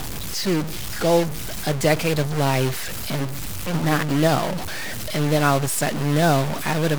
to go a decade of life and mm-hmm. not know, and then all of a sudden know, I would